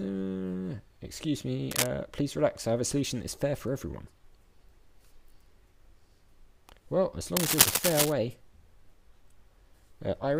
Uh, excuse me. Uh, please relax. I have a solution that's fair for everyone. Well, as long as there's a fair way. Uh, Irene,